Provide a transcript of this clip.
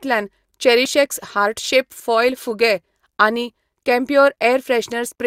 CherishX heart shape foil फुगे आनी CamPure air freshener spray